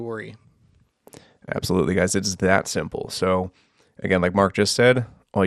story. Absolutely, guys. It's that simple. So, again, like Mark just said, all